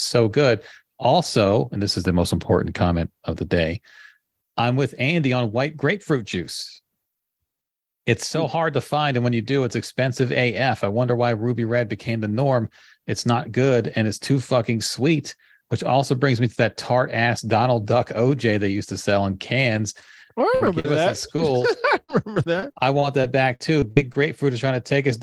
So good. Also, and this is the most important comment of the day, I'm with Andy on white grapefruit juice. It's so hmm. hard to find. And when you do, it's expensive AF. I wonder why Ruby Red became the norm. It's not good and it's too fucking sweet which also brings me to that tart ass Donald Duck OJ they used to sell in cans. Oh, I remember and give that. Us at school. I remember that. I want that back too. Big grapefruit is trying to take us